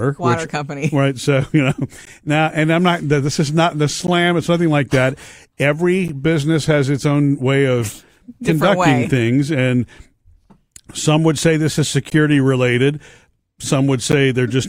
Water which, company. Right. So, you know, now, and I'm not, this is not the slam, it's nothing like that. Every business has its own way of conducting way. things. And some would say this is security related. Some would say they're just